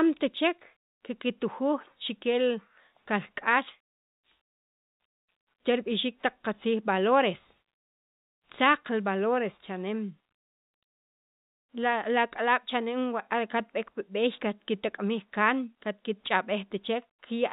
amt chek kiktujuj chikye li kalk'aal che rib'ixiik taq tziij valores tzaq li valores cha'neem la lak'alaab' cha'neem katb'eek pi b'eey katkitak'mij kaan katkich'ab'ejt chek kikya't